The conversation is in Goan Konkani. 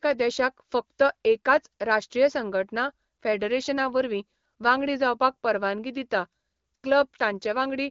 एका देशाक फकत एकाच राष्ट्रीय संघटना, फेडरेशना वरवीं वांगडी जावपाक परवानगी दिता, क्लब तांचे वांगडी